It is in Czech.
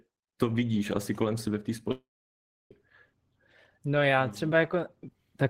to vidíš asi kolem sebe v té společnosti, No já třeba jako